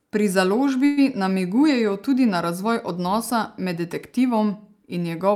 Pri založbi namigujejo tudi na razvoj odnosa med detektivom in njegovo